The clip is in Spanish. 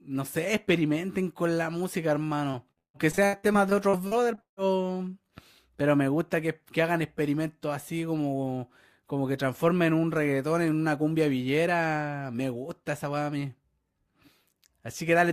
no sé, experimenten con la música, hermano. Aunque sean temas de otros brothers, pero, pero me gusta que, hagan experimentos así como, como que transformen un reggaetón en una cumbia villera. Me gusta esa weón a mí. Así que dale